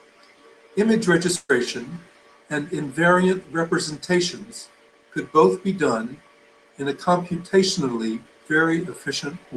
Image registration and invariant representations could both be done in a computationally very efficient